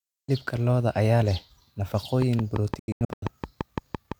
Hilibka lo'da ayaa leh nafaqooyin borotiinno badan.